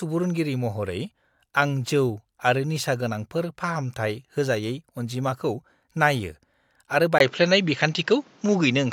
सुबुरुनगिरि महरै, आं जौ आरो निसागोनांफोर फाहामथाय होजायै अनजिमाखौ नायो आरो बायफ्लेनाय बिखान्थिखौ मुगैनो